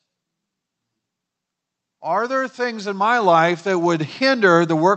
Are there things in my life that would hinder the work of the